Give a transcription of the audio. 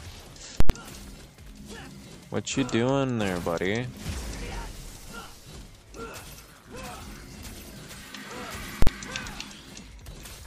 What you doing there, buddy?